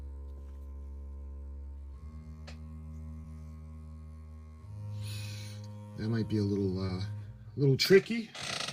That might be a little, uh, a little tricky. Let